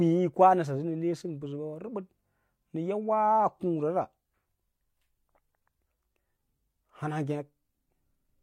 kwiĩyi kwa nə saye nə ləsə mbəsəɓan rəbəd nə yawaa kuũrara hana ngêk